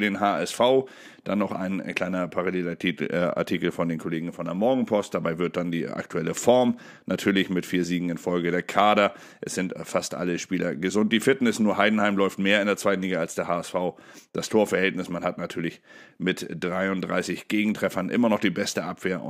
den HSV. Dann noch ein äh, kleiner Parallelartikel äh, von den Kollegen von der Morgenpost. Dabei wird dann die aktuelle Form natürlich mit vier Siegen in Folge der Kader. Es sind fast alle Spieler gesund. Die Fitness, nur Heidenheim läuft mehr in der zweiten Liga als der HSV. Das Torverhältnis, man hat natürlich mit 33 Gegentreffern immer noch die beste Abwehr